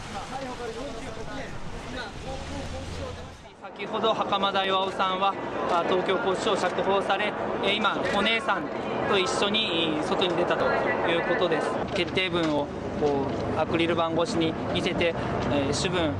ら48年今東京拘置所を出ました先ほど袴田巌さんは東京拘置所を釈放され今お姉さんと一緒に外に出たということです決定文をこうアクリル板越しに見せて、え主文